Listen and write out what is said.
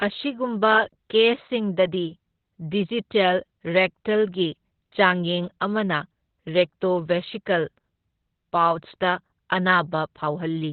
ꯑꯁꯤꯒꯨꯝꯕ ꯀꯦꯁꯁꯤꯡꯗꯗꯤ, ꯗꯤꯖꯤꯇꯦꯜ ꯔꯦꯛꯇꯜꯒꯤ ꯆꯥꯡꯌꯦꯡ ꯑꯃꯅ ꯔꯦꯛꯇꯣꯚꯦꯁꯤꯀꯜ ꯄꯥꯎꯆꯇ ꯑꯅꯥꯕ ꯐꯥꯎꯍꯜꯂꯤ꯫